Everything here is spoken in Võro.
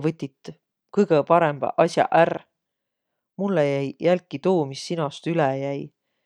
võtit kõgõ parõmbaq as'aq ärq. Mullõ jäi jälki tuu, mis sinost üle jäi.